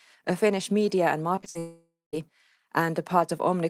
a Finnish media and marketing and a part of Omnicom